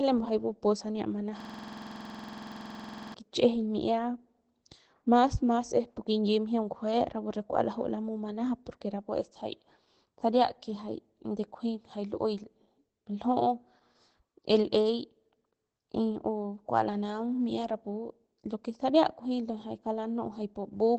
lem jay bupu sania manajap kich'ijiñ mi'ia mas mas es pu kunyi mjiung ngujue rapu re kua laju'u lamu manajap porque es jay saria jay de kuji jay lu'uey lju'u y l'ey y u kua lanaung mi'ia rapu lo que saria kunji kauk lanu'u jay pu mbung